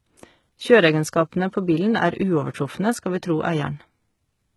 Kjøreegenskapene på bilen er uovertrufne, skal vi tro eieren.